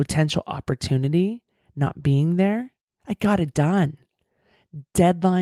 potential opportunity not being there, I got it done. Deadlines